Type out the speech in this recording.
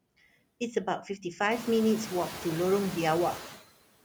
it's about fifty five minutes' walk to Lorong Biawak